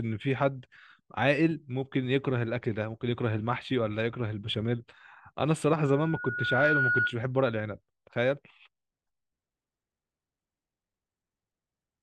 ان في حد عاقل ممكن يكره الاكل ده ممكن يكره المحشي ولا يكره البشاميل انا الصراحه زمان ما كنتش عاقل وما كنتش بحب ورق العنب تخيل